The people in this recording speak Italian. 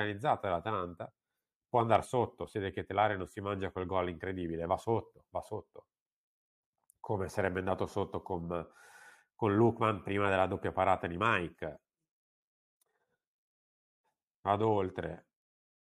riorganizzata dell'Atalanta, può andare sotto, se che Telare non si mangia quel gol incredibile, va sotto, va sotto, come sarebbe andato sotto con, con Lukman prima della doppia parata di Mike, Vado oltre.